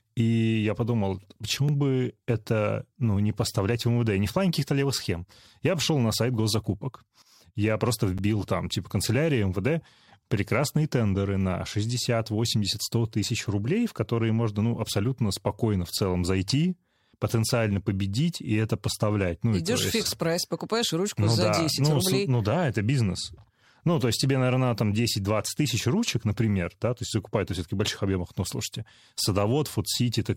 И я подумал, почему бы это ну, не поставлять в МВД, не в плане каких-то левых схем. Я пошел на сайт госзакупок. Я просто вбил там, типа, канцелярия МВД, прекрасные тендеры на 60, 80, 100 тысяч рублей, в которые можно, ну, абсолютно спокойно в целом зайти, потенциально победить и это поставлять. Ну, Идешь в фикс прайс, покупаешь ручку ну, за да. 10 ну, рублей. С... Ну да, это бизнес. Ну, то есть тебе, наверное, там 10-20 тысяч ручек, например, да, то есть закупают все-таки в больших объемах. Но, слушайте, Садовод, Фудсити, ТК